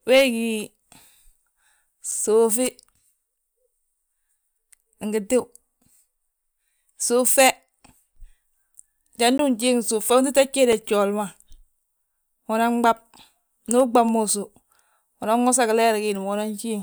wee gí suufi, ngi tíw, suuf fe. Jandi ujiiŋ suufe untita jéde gjooli ma, unan ɓab. Ndu uɓab mo usów, unan wosa gileer giindi ma, unan jiiŋ,